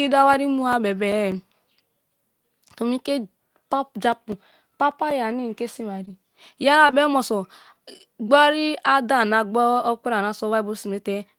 dawari mu- abebe tome i ke japu papaye ame in ke isisi barie yeria bem m'nose gboru ada na okpara na so wari bio sime te